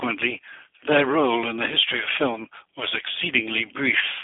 Consequently, their role in the history of film was exceedingly brief.